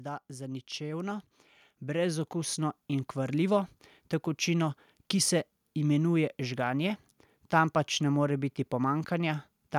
za ničevno, brezokusno in kvarljivo tekočino, ki se imenuje žganje, tam pač ne more biti pomanjkanja,